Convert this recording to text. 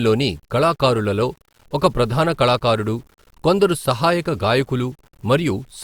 కళాకారులలో ఒక ప్రధాన కళాకారుడు, కొందరు సహాయక గాయకులు మరియు